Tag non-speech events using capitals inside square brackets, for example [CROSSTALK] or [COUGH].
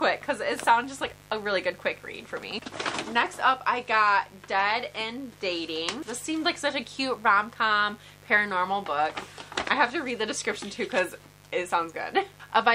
quick because it sounds just like a really good quick read for me. Next up, I got Dead End Dating. This seemed like such a cute rom-com paranormal book. I have to read the description too because it sounds good. [LAUGHS] A